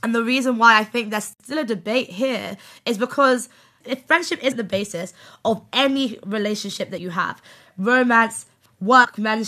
And the reason why I think there's still a debate here is because because if friendship isn't the basis of any relationship that you have, romance, work, workmanship,